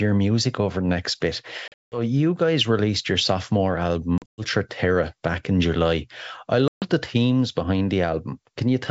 your music over the next bit. So, you guys released your sophomore album, Ultra Terra, back in July. I love the themes behind the album. Can you tell